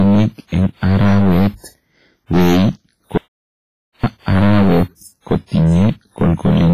en arawet weny kot arawet kotinye kolgolindo